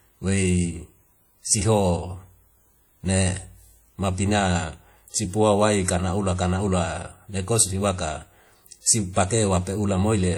wei si ho ne mapina si pua wai karna ula kana ula nekos si waka si pake wape ula moi le